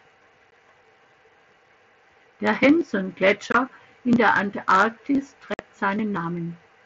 Der Henson-Gletscher in der Antarktis trägt seinen Namen.